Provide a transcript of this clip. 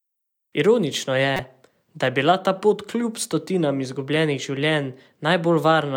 Ironično je, da je bila ta pot kljub stotinam izgubljenih življenj najbolj varna